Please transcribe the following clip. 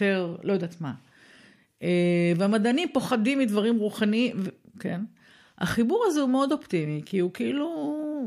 יותר, לא יודעת מה. אה, והמדענים פוחדים מדברים רוחניים, כן. החיבור הזה הוא מאוד אופטימי, כי הוא כאילו,